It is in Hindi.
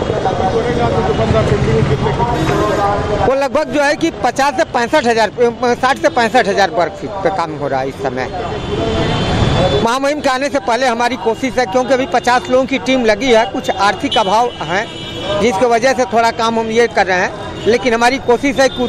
वो लगभग जो है कि 50 से पैंसठ हज़ार साठ से पैंसठ हज़ार वर्ग फीट पर काम हो रहा है इस समय महामहिम के आने से पहले हमारी कोशिश है क्योंकि अभी 50 लोगों की टीम लगी है कुछ आर्थिक अभाव हैं जिसकी वजह से थोड़ा काम हम ये कर रहे हैं लेकिन हमारी कोशिश है कि